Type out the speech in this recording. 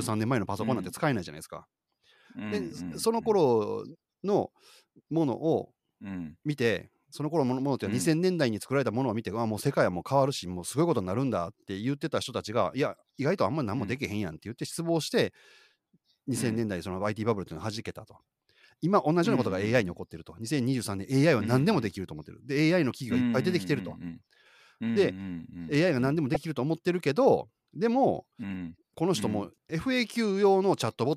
年前のパソコンなんて使えないじゃないですか。で、その頃のものを見て、その頃のものって2000年代に作られたものを見て、あもう世界はもう変わるし、もうすごいことになるんだって言ってた人たちが、いや、意外とあんまり何もできへんやんって言って失望して、2000年代その IT バブルっていうのは弾けたと。今同じようなことが AI に起こってると。2023年 AI は何でもできると思ってる。で、AI の企業がいっぱい出てきてると。で、AI が何でもできると思ってるけど、でも、この人も FAQ 用のチャットボッ